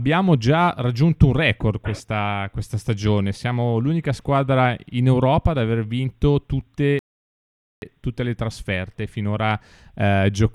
abbiamo già raggiunto un record questa, questa, stagione. Siamo l'unica squadra in Europa ad aver vinto tutte, tutte le trasferte finora uh,